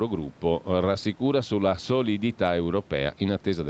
l'Eurogruppo rassicura sulla solidità europea in attesa